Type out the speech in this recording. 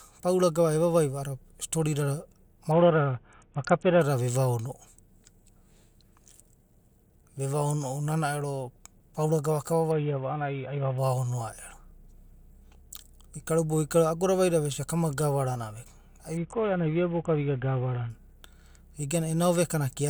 paura gava evavaiva a'ada storidada, maora dada, makapedada vevaono'u. Vevaono'u nana ero paura gavaka avavaia va a'anai ai vavaonoa ero. Vikarubou, vikarubou agoda vaida a'ana vesia kamaga gavarana veka, ai viko'ore a'anai vi ebokao viga gavaranai. Igana a'anai ena ovekana ka